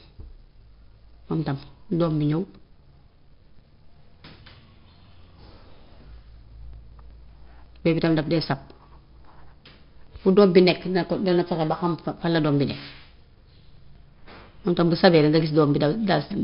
moom tam doom bi ñów. Léegi tam daf dee sab. Fu doom bi nekk dana ko dana fexe ba xam fan la doom bi nekk. Moom tam bu sabee rekk nga gis doom bi tam dalsi